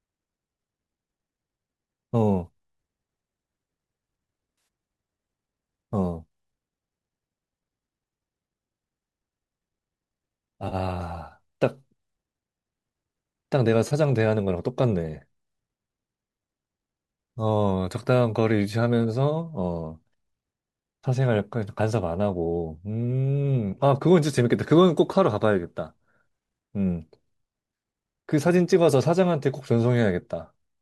어, 어. 아, 딱, 딱 내가 사장 대하는 거랑 똑같네. 어, 적당한 거리 유지하면서, 어, 사생활 간- 간섭 안 하고. 음, 아, 그건 진짜 재밌겠다. 그건 꼭 하러 가봐야겠다. 음, 그 사진 찍어서 사장한테 꼭 전송해야겠다.